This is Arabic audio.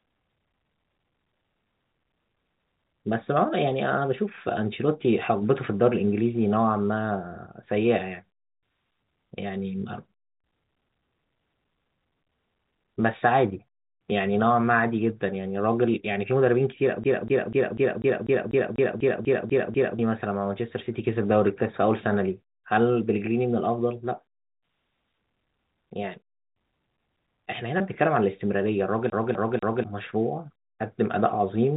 بس ما يعني انا بشوف انشيلوتي حقبته في الدوري الانجليزي نوعا ما سيئة يعني يعني بس عادي يعني نوعا ما عادي جدا يعني راجل يعني في مدربين كتير مثلا مع مانشستر سيتي كسب دوري الكاس في اول سنه ليه هل بليجريني من الافضل لا يعني احنا هنا بنتكلم عن الاستمراريه الراجل مشروع قدم اداء عظيم